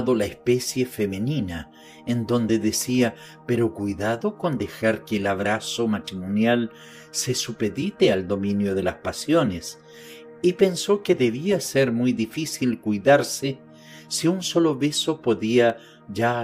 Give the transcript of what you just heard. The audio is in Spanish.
La especie femenina, en donde decía, pero cuidado con dejar que el abrazo matrimonial se supedite al dominio de las pasiones, y pensó que debía ser muy difícil cuidarse si un solo beso podía ya